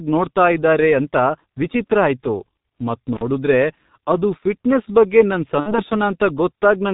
ನೋಡ್ತಾ ಇದ್ದಾರೆ ಅಂತ ವಿಚಿತ್ರ ಆಯ್ತು ಮತ್ ನೋಡುದ್ರೆ ಅದು ಫಿಟ್ನೆಸ್ ಬಗ್ಗೆ ನನ್ ಸಂದರ್ಶನ ಅಂತ ಗೊತ್ತಾಗ್